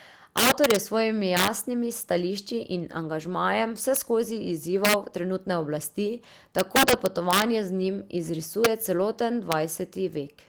Avtor je s svojimi jasnimi stališči in angažmajem vseskozi izzival trenutne oblasti, tako da potovanje z njim izrisuje celoten dvajseti vek.